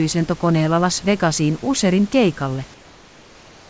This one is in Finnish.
yksityislentokoneella Las Vegasiin Userin keikalle.